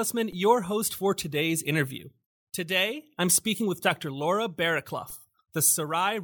Hausman, your host for today's interview. Today, I'm speaking with Dr. Laura Barraclough, the Sarai